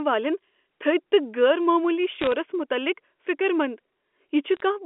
والٮ۪ن تھٔدۍ تہٕ غٲر معموٗلی شورس متعلق فکر منٛد، یہ چھ کانٛہہ